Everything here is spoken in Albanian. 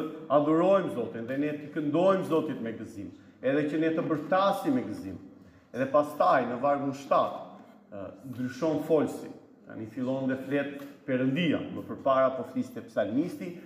adhurojmë Zotin, dhe ne të këndojmë Zotit me gëzim, edhe që ne të bërtasim me gëzim. Edhe pastaj në vargu 7 ndryshon folsi. Tani fillon dhe flet Perëndia, më përpara po fliste psalmisti,